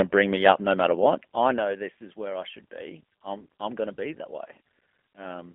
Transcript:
to bring me up no matter what. I know this is where I should be. I'm I'm going to be that way. Um,